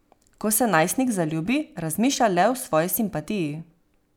Ko se najstnik zaljubi, razmišlja le o svoji simpatiji.